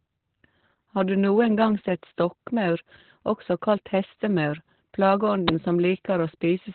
Har du noen gang sett stokkmaur, også kalt hestemaur, plageånden som liker å spise